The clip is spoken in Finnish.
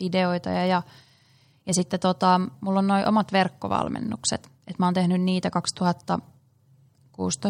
videoita ja, ja, ja sitten tota, mulla on noin omat verkkovalmennukset. Et mä oon tehnyt niitä 2016-17